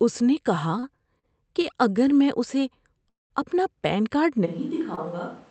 اس نے کہا کہ اگر میں اسے اپنا پین کارڈ نہیں دکھاؤں گا